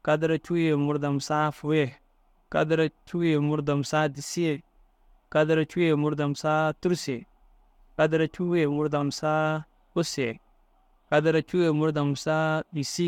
kadara cûu ye murdom saa fôu ye, kadara cûu ye murdom saa disii ye, kadara cûu ye murdom saa tûrusu ye, kadara cûu ye murdom saa ussu ye, kadara cûu ye murdom saa yîsii